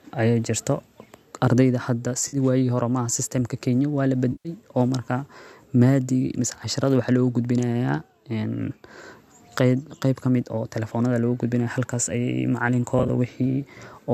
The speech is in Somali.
aya jirto arday hada sidi wagi hore maha sestemki Kenya walabadalay oo marka madigi masna casharihi waxa logu gudbina qeyb kamid eh telefonada aya logu gudbina halkas ay macalinkoda wixi